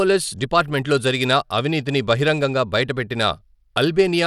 police డిపార్ట్మెంట్లో జరిగిన అవినీతిని బహిరంగంగా బయటపెట్టిన అల్బేనియా